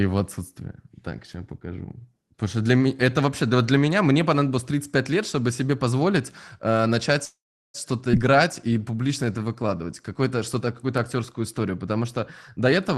его отсутствие. Так, сейчас покажу. Потому что для меня, это вообще для меня, мне понадобилось 35 лет, чтобы себе позволить э, начать что-то играть и публично это выкладывать. Какой-то, что-то, какую-то актерскую историю. Потому что до этого,